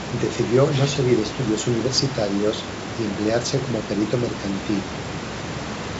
Decidió no seguir estudios universitarios y emplearse como perito mercantil.